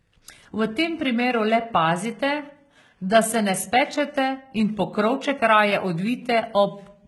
V tem primeru le pazite, da se ne spečete in pokrovček raje odvijte ob